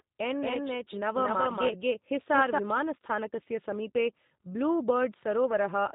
NH नव मार्गे हिसार विमानस्थानकस्य समीपे ब्लू बर्ड् सरोवरः